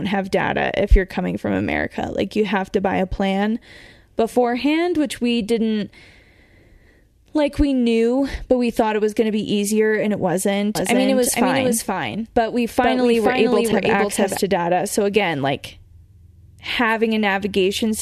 have data if you're coming from America. Like you have to buy a plan beforehand, which we didn't like we knew, but we thought it was going to be easier and it wasn't. I mean, it was fine, but we finally were able to have access to data. So, again, like having a navigation